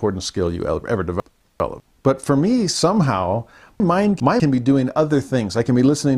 important skill you ever develop. But for me, somehow, my mind can be doing other things. I can be listening